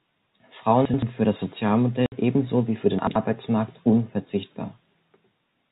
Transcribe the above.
Frauen sind für das Sozialmodell ebenso wie für den Arbeitsmarkt unverzichtbar.